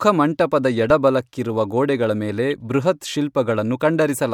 ಮುಖಮಂಟಪದ ಎಡಬಲಕ್ಕಿರುವ ಗೋಡೆಗಳ ಮೇಲೆ ಬೃಹತ್‌ಶಿಲ್ಪಗಳನ್ನು ಕಂಡರಿಸಲಾಗಿದೆ.